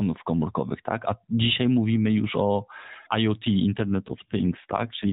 komórkowych, tak? A dzisiaj mówimy już o IoT, Internet of Things, tak? Czyli